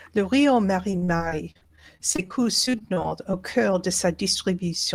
Le Rio Marimari s’écoule sud-nord au cœur de sa distribution.